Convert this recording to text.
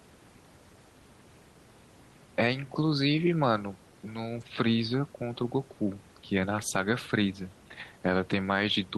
é inclusive, mano, no Freeza contra o Goku, que é na saga Freeza. Ela tem mais de